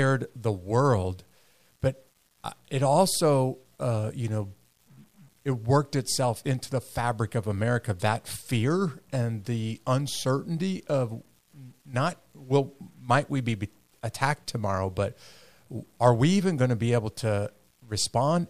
the world, but uh, it also, uh, you know, it worked itself into the fabric of America. That fear and the uncertainty of not, well, might we be attacked tomorrow, but are we even going to be able to respond